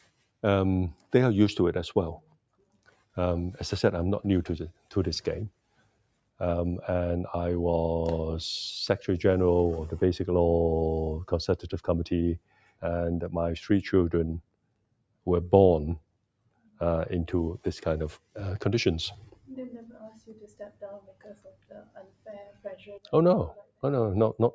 um, they are used to it as well. Um, as I said, I'm not new to, the, to this game. Um, and I was Secretary General of the Basic Law Consultative Committee, and my three children were born uh, into this kind of uh, conditions. They never asked you to step down because of the unfair pressure? Oh no, like oh, no, not, not,